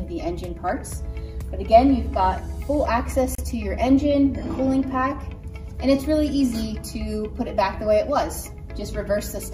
of the engine parts. But again, you've got full access to your engine, your cooling pack, and it's really easy to put it back the way it was. Just reverse the